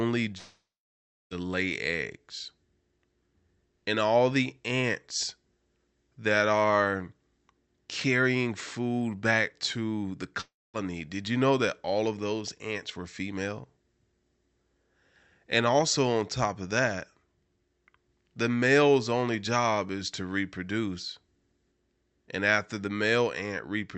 only to lay eggs? And all the ants that are carrying food back to the colony, did you know that all of those ants were female? And also, on top of that, the male's only job is to reproduce and after the male ant